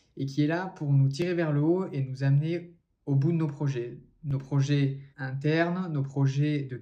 et qui est là pour nous tirer vers le haut et nous amener au bout de nos projets nos projets internes, nos projets de